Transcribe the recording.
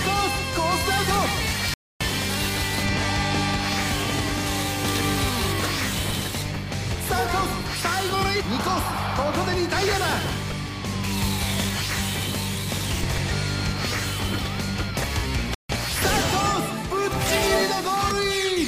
コース最後の2コースここで2対だ